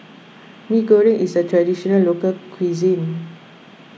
Mee Goreng is a Traditional Local Cuisine